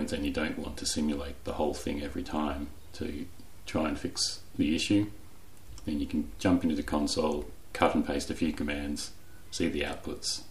and you don't want to simulate the whole thing every time to try and fix the issue. Then you can jump into the console, cut and paste a few commands, see the outputs,